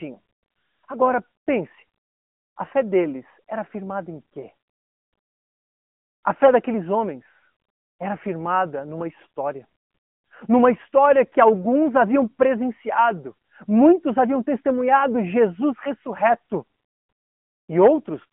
tinham. Agora, pense: a fé deles era firmada em quê? A fé daqueles homens era firmada numa história. Numa história que alguns haviam presenciado, muitos haviam testemunhado Jesus ressurreto, e outros